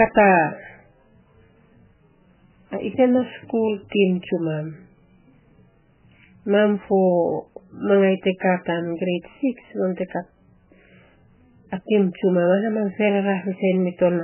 kat a a isen a skul tim tsunam. Mam fo mangai te kaa tan greit six ma te kat a tim tsumam, ana mam ferera fiisen mito